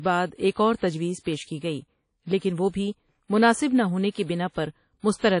بعد ایک اور تجویز پیش کی گئى لیکن وہ بھی مناسب نہ ہونے کی بناء پر مسترد